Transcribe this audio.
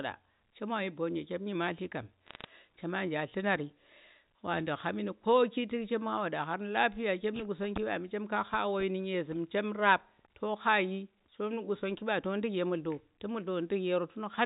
zonɗa chema yi mbonye chem nyimalti kam, chema nja nllunari wa ndu̱k ghami mu̱ koki chema waɗa ghar lapiya chem nu̱ Qusonggi bami chem ka gha wai nu nyezum chem rap to gha yi to nu̱ Qusonggi mba to ndu̱k ye mu̱dlo tu̱ mudlo nduk yero tun ha